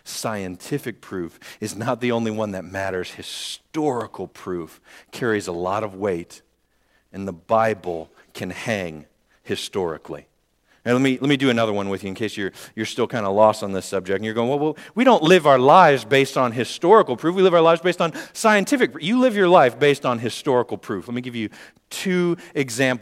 Scientific proof is not the only one that matters. Historical proof carries a lot of weight, and the Bible can hang historically. Now, let me, let me do another one with you in case you're, you're still kind of lost on this subject. And you're going, well, well, we don't live our lives based on historical proof. We live our lives based on scientific. You live your life based on historical proof. Let me give you two examples